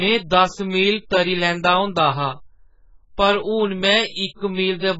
मैं दस मील तरी लैंदा होंदा हा पर हून में इक मील दे